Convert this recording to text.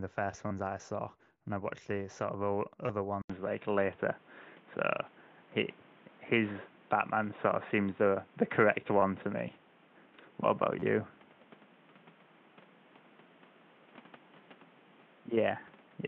the first ones I saw, and I watched the sort of o- other ones like later. So he, his Batman sort of seems the the correct one to me. What about you? Yeah,